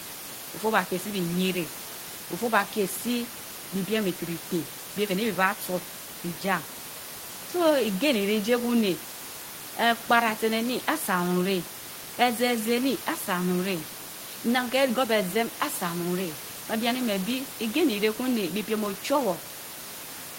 ofue aba kesi beyiréh ofue oba ki si isaan rite rite be fe neh biba tso iJie yien so igain i reh ijiea kun nèh. Apara etsi eni, asan onun réy, ézi éziéni, a saan asaon eni, asan onun Onun rey y Nina keh gas gorb ézien onun rey. Bé biannimen Ogwi gain irén kun nën. É piem ochowor